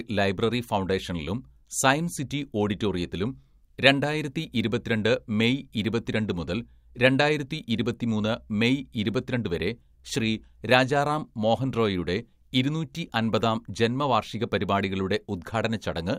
library ഫൗണ്ടേഷനിലും science city ഓഡിറ്റോറിയത്തിലും രണ്ടായിരത്തി ഇരുപത്തിരണ്ട് മേയ് ഇരുപത്തിരണ്ട് മുതല്‍ രണ്ടായിരത്തി ഇരുപത്തിമൂന്ന് മേയ് ഇരുപത്തിരണ്ട് വരെ ശ്രീ രാജാ റാം മോഹന്‍ റോയിയുടെ ഇരുന്നൂറ്റിയമ്പതാം ജന്മവാർഷിക പരിപാടികളുടെ ഉദ്ഘാടന ചടങ്ങ്